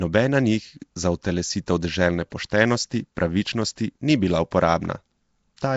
Nobena njih za utelesitev deželne poštenosti, pravičnosti, ni bila uporabna, ta